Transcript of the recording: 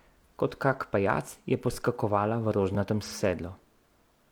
Kot kak pajac je poskakovala v rožnatem sedlu.